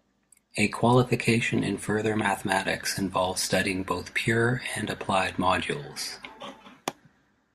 A qualification in Further Mathematics involves studying both pure and applied modules.